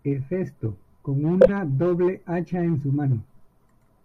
Hefesto con una doble hacha en su mano.